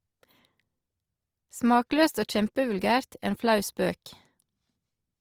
- Smakløst og kjempevulgært, en flau spøk.